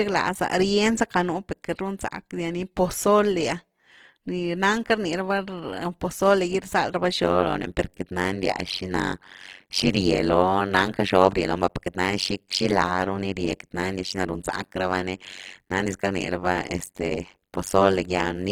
rchiglaza, rien zacka nú per queity run zack dyani, pozole’ah, nancka rni raba pozole’gy rzald raba xob lo ni per queity nandya xina, xi rye lony, nancka xob rye lony va per queity nandya xi-xiláh ru ni rye, queity nandya xina run zack raba ni, nandyz cka rniraba este pozole’ gy’a